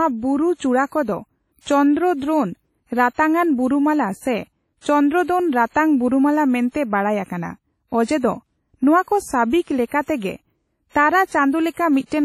ᱵᱩᱨᱩ ᱪᱩᱲᱟᱹ ᱠᱚᱫᱚ ᱪᱚᱱᱫᱨᱚᱫᱨᱳᱱ ᱨᱟᱛᱟᱝᱟᱱ ᱵᱩᱨᱩᱢᱟᱞᱟ ᱥᱮ ᱪᱚᱱᱫᱨᱚᱫᱨᱳᱱ ᱨᱟᱛᱟᱝ ᱵᱩᱨᱩᱢᱟᱞᱟ ᱢᱮᱱᱛᱮ ᱵᱟᱰᱟᱭ ᱟᱠᱟᱱᱟ, ᱚᱡᱮ ᱫᱚ ᱱᱚᱣᱟᱠᱚ ᱥᱟᱹᱵᱤᱠ ᱞᱮᱠᱟᱛᱮ ᱜᱮ ᱛᱟᱨᱟᱪᱟᱸᱫᱚ ᱞᱮᱠᱟ ᱢᱤᱫᱴᱟᱝ